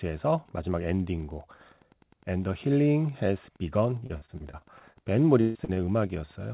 마지막 엔딩곡 And the Healing Has Begun이었습니다. 벤 모리슨의 음악이었어요.